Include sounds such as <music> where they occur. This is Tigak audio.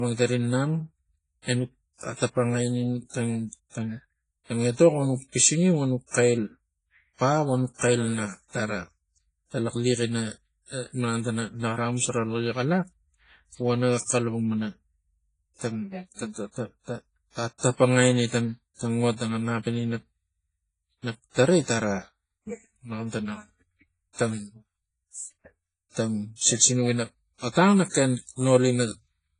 tari nam enuk atapangai inni tang etok vonuk pisingi vonuk xail pa vonuk xail na tara alaxliax ina ah malan tana pa vonuk xail na tara xara liaxliax alax vo naga xalapang pana ta- ta- ta ta tapangai <unintelligible>